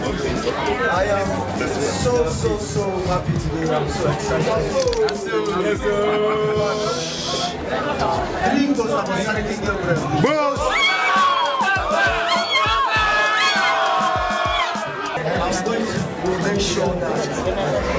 am so, so, so happy today. I'm so excited. Absolutely. Gringos avançarem quem deu Brasil. Vamos! I'm going to make